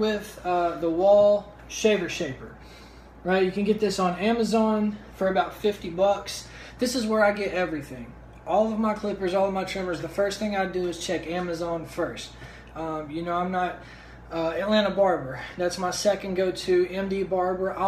with uh, the Wahl Shaver Shaper. Right, you can get this on Amazon for about 50 bucks. This is where I get everything. All of my clippers, all of my trimmers, the first thing I do is check Amazon first. Um, you know, I'm not uh, Atlanta Barber. That's my second go-to MD Barber. I'll